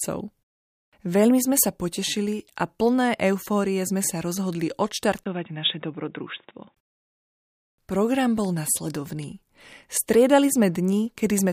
Veľmi sme sa potešili a plné eufórie sme sa rozhodli odštartovať naše dobrodružstvo. Program bol nasledovný. Striedali sme dni, kedy sme